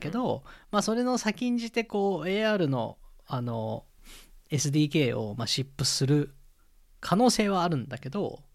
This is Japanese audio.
けど、うん、まあそれの先んじてこう AR のあの SDK をまあシップする可能性はあるんだけど、